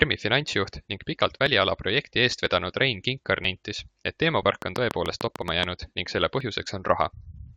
ERMi finantsjuht ning pikalt väliala projekti eest vedanud Rein Kinkar nentis, et teemapark on tõepoolest toppama jäänud ning selle põhjuseks on raha.